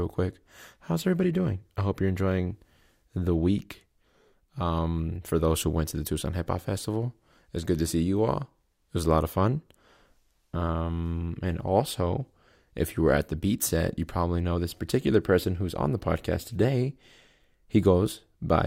real quick. How's everybody doing? I hope you're enjoying the week. Um, for those who went to the Tucson Hip Hop Festival, it's good to see you all. It was a lot of fun. Um, and also, if you were at the beat set, you probably know this particular person who's on the podcast today. He goes by